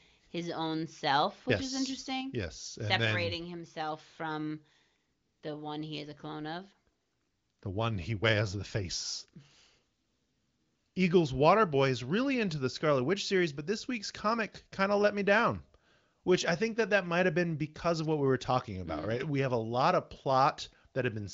his own self, which yes. is interesting. Yes, and separating then, himself from the one he is a clone of. The one he wears the face. Eagles Waterboy is really into the Scarlet Witch series, but this week's comic kind of let me down, which I think that that might have been because of what we were talking about, mm-hmm. right? We have a lot of plot that have been